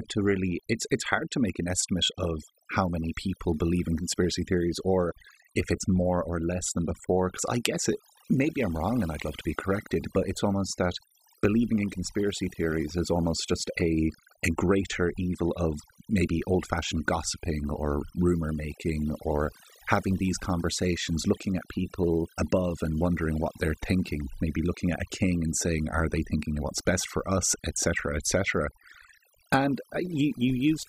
to really it's it's hard to make an estimate of how many people believe in conspiracy theories or if it's more or less than before. Because I guess it maybe I'm wrong and I'd love to be corrected, but it's almost that believing in conspiracy theories is almost just a a greater evil of maybe old fashioned gossiping or rumor making or having these conversations, looking at people above and wondering what they're thinking, maybe looking at a king and saying, are they thinking what's best for us, etc., etc. And uh, you, you used